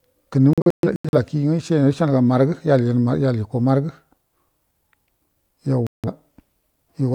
kənəmgo hulakingə esenəga margə yal yuko margə yawwa yugo